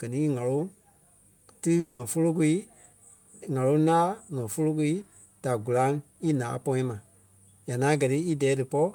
Gɛ ni í ɣaloŋ ti volo koi ɣaloŋ la wɔ̀ volo koi da goraŋ ílaa pɔ̃yɛ ma. Ya ŋaŋ gɛ ti í dɛɛ dípɔ